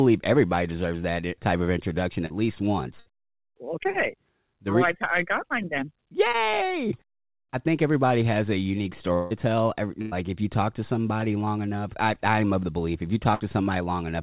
believe everybody deserves that type of introduction at least once. Okay. The re- well, I, I got mine then. Yay! I think everybody has a unique story tell. Every, like if you talk to somebody long enough, I, I'm of the belief if you talk to somebody long enough,